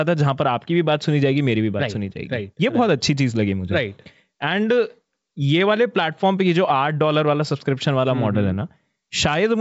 था जहां पर आपकी भी बात सुनी जाएगी मेरी भी बात right, सुनी जाएगी right, ये right. बहुत अच्छी चीज लगी मुझे राइट right. एंड ये वाले प्लेटफॉर्म पे ये जो आठ डॉलर वाला सब्सक्रिप्शन वाला मॉडल हम्म, है हम्म। ना शायद